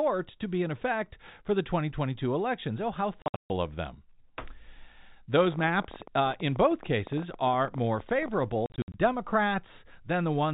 Court to be in effect for the 2022 elections. Oh, how thoughtful of them. Those maps, uh, in both cases, are more favorable to Democrats than the ones